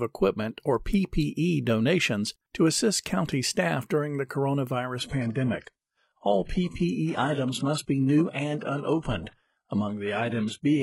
equipment or PPE donations to assist county staff during the coronavirus pandemic. All PPE items must be new and unopened. Among the items being